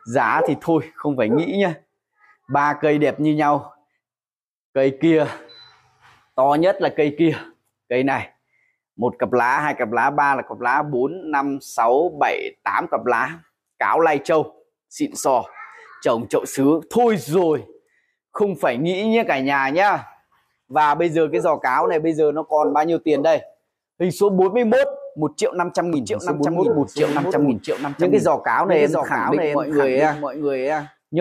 giá thì thôi không phải nghĩ nhá ba cây đẹp như nhau cây kia to nhất là cây kia cây này một cặp lá hai cặp lá ba là cặp lá bốn năm sáu bảy tám cặp lá cáo lai châu xịn sò trồng chậu sứ thôi rồi không phải nghĩ nhé cả nhà nhá và bây giờ cái giò cáo này bây giờ nó còn bao nhiêu tiền đây hình số 41 1 triệu 500 nghìn hình số 41 1 triệu 500 nghìn những cái giò cáo này em khẳng định mọi người nhưng